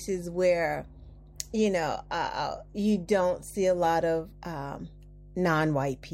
where, you know, uh, uh you don't see a lot of um, non white